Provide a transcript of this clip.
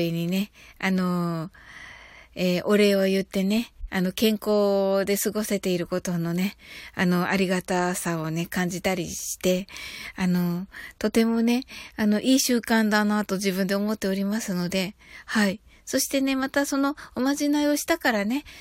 びにね、あのー、えー、お礼を言ってね、あの、健康で過ごせていることのね、あの、ありがたさをね、感じたりして、あの、とてもね、あの、いい習慣だなと自分で思っておりますので、はい。そしてね、またそのおまじないをしたからね、